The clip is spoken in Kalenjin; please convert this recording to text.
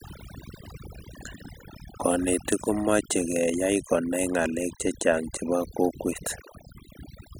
konetik komeche keyay konai ngalek chechang chebo kokwet